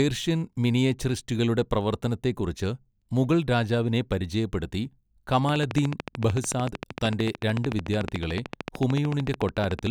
Persian മിനിയേച്ചറിസ്റ്റുകളുടെ പ്രവർത്തനത്തെക്കുറിച്ച് മുഗൾ രാജാവിനെ പരിചയപ്പെടുത്തി, കമാലദ്ദീൻ ബെഹ്സാദ് തന്റെ രണ്ട് വിദ്യാർത്ഥികളെ ഹുമയൂണിന്റെ കൊട്ടാരത്തിൽ